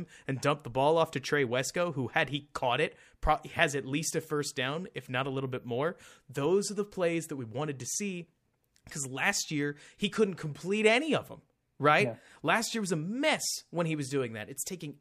and dumped the ball off to Trey Wesco, who, had he caught it, pro- has at least a first down, if not a little bit more. Those are the plays that we wanted to see because last year he couldn't complete any of them right? Yeah. Last year was a mess when he was doing that. It's taking